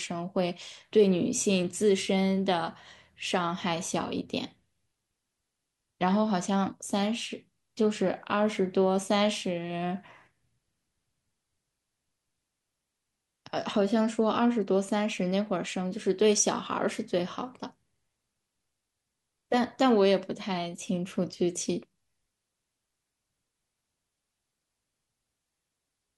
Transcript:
生会对女性自身的伤害小一点，然后好像三十就是二十多三十，呃，好像说二十多三十那会儿生就是对小孩儿是最好的，但但我也不太清楚具体